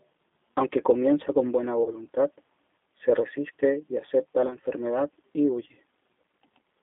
Aunque comienza con buena voluntad, se resiste a aceptar la enfermedad y huye.